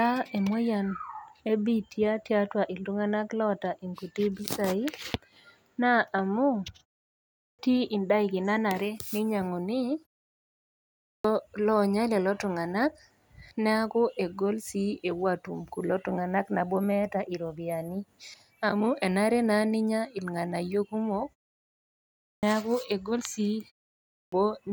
emoyian e biitia tiatua iltung'ana oata inkuti pisai, naa amu ketii indaikin nanare peinyanguni, iloonya lelo tung'ana neaku egol sii ewuo aatum lelo tung'ana meata iropiani. Amu enare naa ninya ilg'anayio kumok neaku egol sii nabo